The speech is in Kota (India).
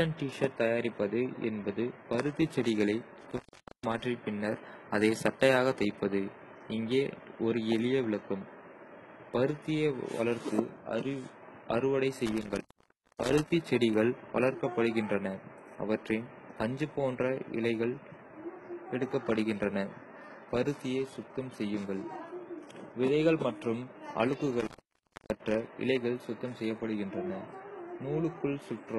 டி-ஷர்ட் தயாரிப்பது என்பது பருத்தி செடிகளை மாற்றி பின்னர் அதை சட்டையாக தைப்பது. இங்கே ஒரு எளிய விளக்கம். பருத்தியை வளர்த்து அறுவடை செடிகள் வளர்க்கப்படுகின்றன, அவற்றின் பஞ்சுபோன்ற இழைகள் எடுக்கப்படுகின்றன. பருத்தியை சுத்தம் செய்யுங்கள்: விதைகள் மற்றும் இழைகள் சுத்தம் செய்யப்படுகின்றன. நூலுக்குள் சுற்றவும்